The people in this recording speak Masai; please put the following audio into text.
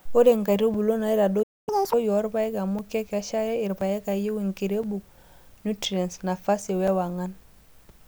Ore nkaitubulu neitadoyio eishioi oorpaek amu kekeshare irpaek eyieu enkirebuk, nutriense, nafasii wewang'an.